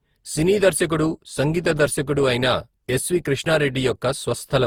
సినీ దర్శకుడు సంగీత దర్శకుడు అయిన ఎస్.వి.కృష్ణారెడ్డి యొక్క స్వస్థలము.